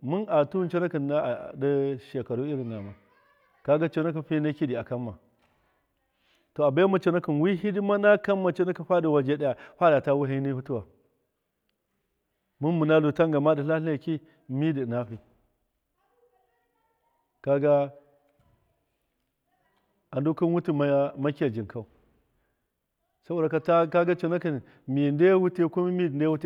mɨn atuwɨn conakɨn ɨna ɗo shekara irin nama conakɨn mi baisu kidi a kamma. to a baima conakɨn wi hidima na kamma conakɨn fadɨ waje ɗaya fadata wiham nahu tɨwahu mɨn mɨnalu tan gan madɨ tlatlɨneki mɨn di ɨna fi kaga adu kɨn wutɨ makiya jinkau saboda haka kaga conakɨn mi nde wutai kuma mi dɨ nde wutai